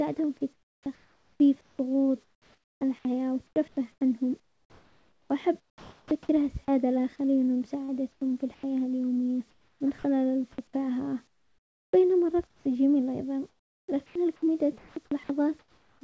وتساعدهم في التخفيف الضغوط الحياة وترفه عنهم، واحب فكرة هذا يخلينا مساعدتهم في الحياة اليومية من خلال الفكاهة بينما الرقص جميل ايضا لكن الكوميديا تخلق لحظات